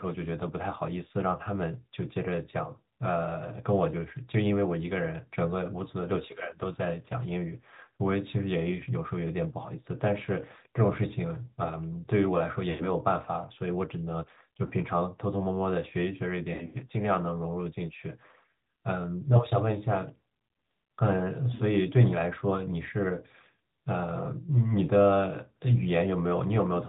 候就觉得不太好意思，让他们就接着讲，呃，跟我就是就因为我一个人，整个屋子六七个人都在讲英语。我也其实也有时候有点不好意思，但是这种事情，嗯，对于我来说也有办法，所以我只能就平常偷偷摸摸的学一学瑞典语，尽量能融入进去。嗯，那我想问一下，嗯，所以对你来说，你是，呃，你的呃语言有没有，你有没有偷